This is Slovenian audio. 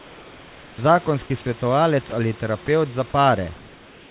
Zakonski svetovalec ali terapevt za pare.